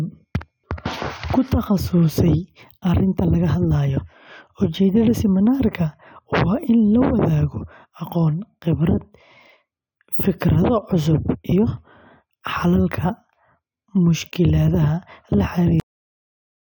ku takhasusay arrinta laga hadlayo. Ujeedada seminaarka waa in la wadaago aqoon, khibrad, fikrado cusub, iyo xalalka mushkiladaha la xiriira